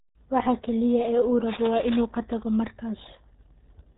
Waxa kaliya ee uu rabo waa inuu ka tago markaas.